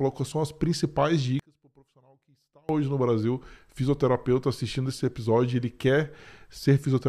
falou quais são as principais dicas para o profissional que está hoje no Brasil, fisioterapeuta, assistindo esse episódio, ele quer ser